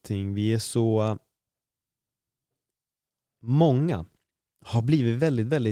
någonting, vi är så uh, många har blivit väldigt, väldigt,